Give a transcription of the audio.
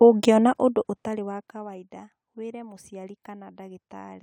Ũngĩona ũndũ ũtarĩ wa kawaida, wĩre mũciari kana ndagĩtarĩ.